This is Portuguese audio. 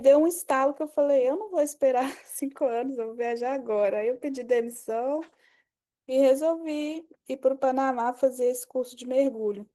deu um estalo que eu falei, eu não vou esperar cinco anos, eu vou viajar agora. Aí eu pedi demissão e resolvi ir para o Panamá fazer esse curso de mergulho.